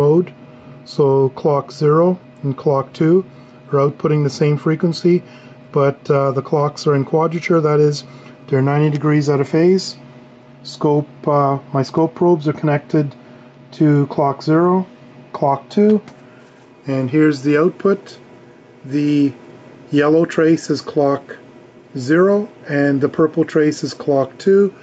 mode so clock 0 and clock 2 are outputting the same frequency but uh, the clocks are in quadrature that is they're 90 degrees out of phase scope uh, my scope probes are connected to clock 0 clock 2 and here's the output the yellow trace is clock 0 and the purple trace is clock 2